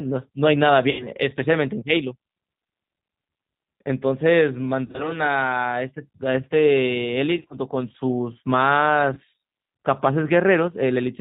no, es- no hay nada bien, especialmente en Halo. Entonces mandaron a este, a este Elite junto con sus más capaces guerreros. El Elite se